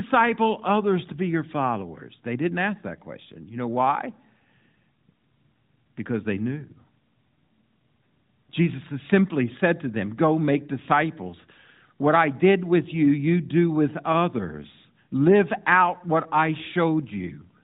disciple others to be your followers? They didn't ask that question. You know why? Because they knew. Jesus has simply said to them, Go make disciples. What I did with you, you do with others. Live out what I showed you